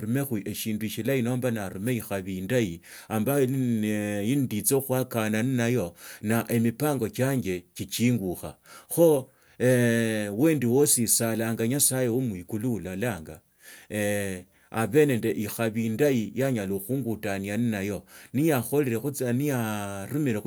narumekho eshindu shilahi nomba naarume ikhabi indahi ambayu niindtsa khuakana nnayo na emipango chianje chichingukha kho wendi wosi esalanga nyasaye wo mwikulu ololanga abe nende ikhabi indahi yaanyala khuungutanga nnayo niyakhorerekho tsa niyarumikhila